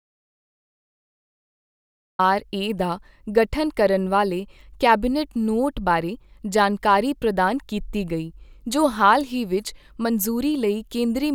R A ਦਾ ਗਠਨ ਕਰਨ ਵਾਲੇ ਕੈਬਨਿਟ ਨੋਟ ਬਾਰੇ ਜਾਣਕਾਰੀ ਪ੍ਰਦਾਨ ਕੀਤੀ ਗਈ ਜੋ ਹਾਲ ਹੀ ਵਿੱਚ ਮੰਜ਼ੂਰੀ ਲਈ ਕੇਂਦਰੀ